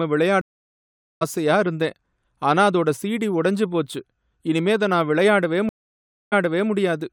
விளையாடலாம்னு ஆசையா இருந்தேன் ஆனா அதோட சிடி உடஞ்சு போச்சு. இனிமே அத நான் விளையாடவே முடியாது.